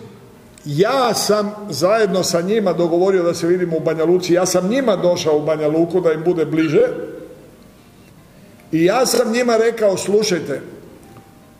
ja sam zajedno sa njima dogovorio da se vidimo u Banja Luci, ja sam njima došao u Banja Luku da im bude bliže, i ja sam njima rekao, slušajte,